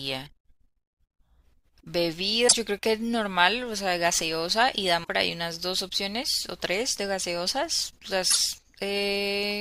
Bebidas, yo creo que normal, o sea, gaseosa, y damos por ahí unas dos opciones o tres de gaseosas, las más eh,